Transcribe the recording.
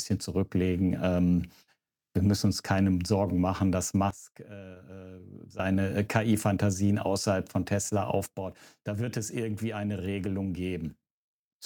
bisschen zurücklegen. Ähm, wir müssen uns keine Sorgen machen, dass Musk äh, äh seine äh, KI-Fantasien außerhalb von Tesla aufbaut. Da wird es irgendwie eine Regelung geben.